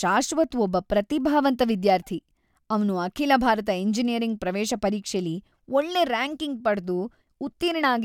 ಶಾಶ್ವತ್ ಒಬ್ಬ ಪ್ರತಿಭಾವಂತ ವಿದ್ಯಾರ್ಥಿ! ಅವ್ನು ಅಖಿಲ ಭಾರತ ಎಂಜಿನಿಯರಿಂಗ್ ಪ್ರವೇಶ ಪರೀಕ್ಷೆಲಿ ಒಳ್ಳೆ ರ್ಯಾಂಕಿಂಗ್‌ ಪಡ್ದು ಉತ್ತೀರ್ಣ